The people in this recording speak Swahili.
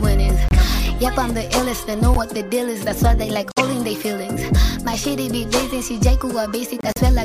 winners. Yep, I'm the illest, they know what the deal is. That's why they like holding their feelings. My shitty be blazing, she Jaku are basic. I swear like